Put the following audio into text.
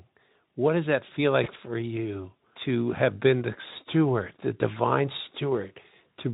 What does that feel like for you to have been the steward, the divine steward, to